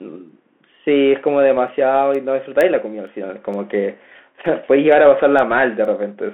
mm, sí, es como demasiado y no disfrutáis la comida al final. Como que puedes llegar a pasarla mal de repente,